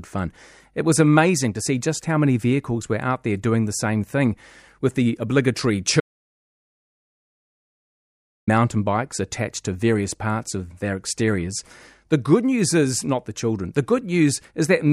fun. It was amazing to see just how many vehicles were out there doing the same thing. With the obligatory children, mountain bikes attached to various parts of their exteriors. The good news is not the children. The good news is that